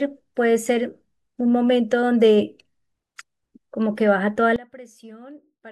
puede ser un momento donde como que baja toda la presión para